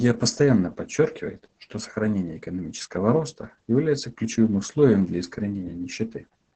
постоянно подчеркивает, что сохранение экономического роста является ключевым условием для искоренения нищеты.